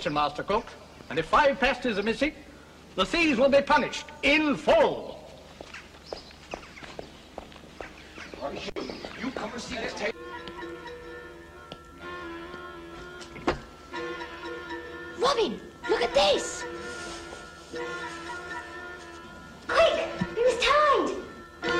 Master Cook. And if five pasties are missing, the thieves will be punished in full. You come and see this table.